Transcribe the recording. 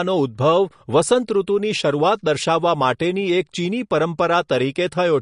ઉદ્દભવ વસંતઋતુની શરૂઆત દર્શાવવા માટેની એક ચીની પરંપરા તરીકે થયો